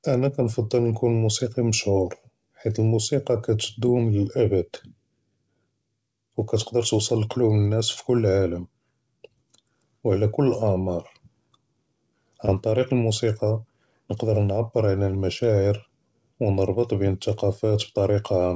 אני כנג’בּל נكون מוסיקי מכשורס חית אלמוסיקי כדום לאלעד וכתقدر נוּסל ל'לוב נאס פי קול אלעאלם ועלא כל עמר ען דרך מוסיקי נقدر נעבר עלא אלמחשאר ונרבט בין ת'קאפט ביטאריקה